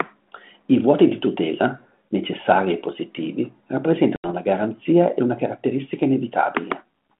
I vuoti di tutela, necessari e positivi, rappresentano una garanzia e una caratteristica inevitabile.